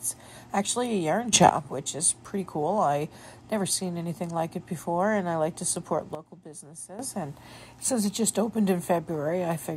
actually a yarn shop, which is pretty cool. I never seen anything like it before, and I like to support local businesses. And since it just opened in February, I figured